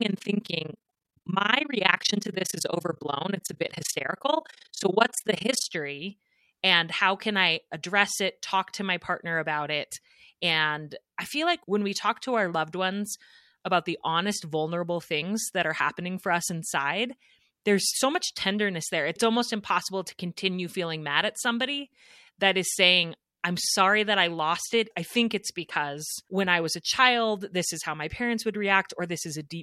and thinking my reaction to this is overblown, it's a bit hysterical. So what's the history and how can I address it, talk to my partner about it? And I feel like when we talk to our loved ones about the honest, vulnerable things that are happening for us inside, there's so much tenderness there. It's almost impossible to continue feeling mad at somebody that is saying, I'm sorry that I lost it. I think it's because when I was a child, this is how my parents would react, or this is a deep